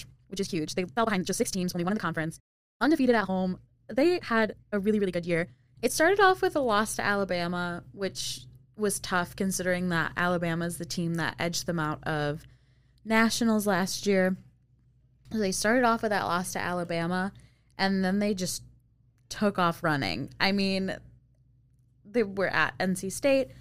which is huge. They fell behind just six teams, only one in the conference, undefeated at home. They had a really, really good year. It started off with a loss to Alabama, which was tough considering that Alabama is the team that edged them out of nationals last year. They started off with that loss to Alabama and then they just took off running. I mean, they were at NC State